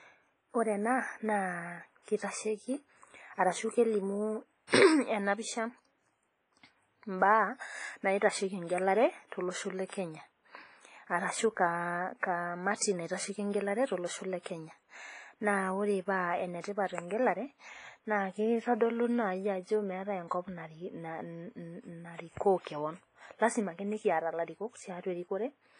Ore ena naa kitasheki arashu kelimu ena pisha imbaa naitasheki eng'elare tolosho le Kenya arashu kaa ka kamati naitasheki eng'elare tolosho le Kneya. Naa ore pee ene tipat eng'elare naake itodolu naaji ajo meetai enkop nariki na na narikoo kewon, lazima ake nekiyata ilarikok tiatua erikore,